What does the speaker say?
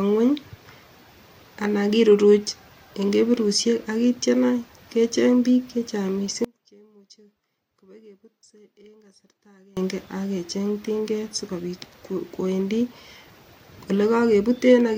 ngwony anan kiruruch eng kebirusiek ak kityo kecheng biik chechang mising che imuchei koba kebut eng kasarta agenge ak kecheng tinget sikobit koendi ole kagebuten